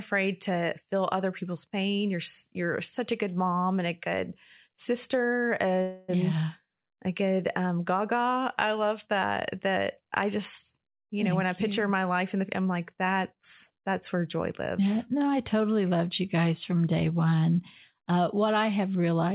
unafraid to feel other people's pain. You're you're such a good mom and a good sister and yeah. a good um, Gaga. I love that. That I just you know Thank when I picture my life in the I'm like that's that's where joy lives. Yeah, no, I totally loved you guys from day one. Uh, what I have realized